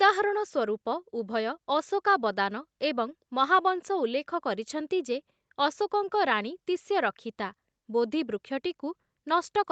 ଉଦାହରଣ ସ୍ୱରୂପ, ଉଭୟ 'ଅଶୋକାବଦାନ' ଏବଂ 'ମହାବଂଶ' ଉଲ୍ଲେଖ କରିଛନ୍ତି ଯେ ଅଶୋକଙ୍କ ରାଣୀ ତିଷ୍ୟରକ୍ଷିତା ବୋଧି ବୃକ୍ଷଟିକୁ ନଷ୍ଟ